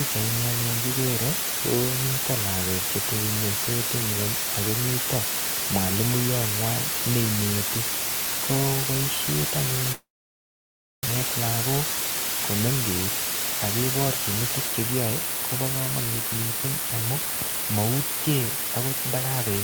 pichait ni anyun kikere, komite lagok chetebung'unysot eng nguny akomito mwalimuiyot ngwai ne ineti. Ko boisiet anyun kenet lagok komeng'ech, akeborchinituk che kiyae, kobo kamanut missing amu mautie agot ndakakoet.